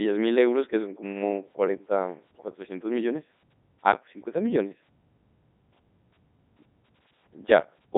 10 mil euros, que son como 40 400 millones. Ah, 50 millones. Ya.